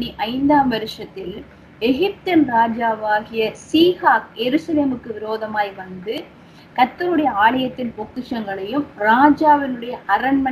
ஐந்தாம் வருஷத்தில் எகிப்தின் ராஜாவாகிய சீஹாக் எருசலேமுக்கு விரோதமாய் வந்து கத்தருடைய ஆலயத்தின் பொக்கிஷங்களையும் ராஜாவினுடைய அரண்மனை